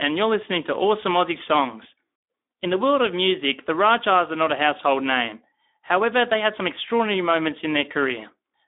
and you're listening to Awesome Aussie Songs. In the world of music, the Rajahs are not a household name. However, they had some extraordinary moments in their career.